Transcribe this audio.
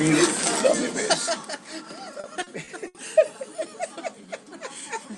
vida. Dame beso. Dame beso.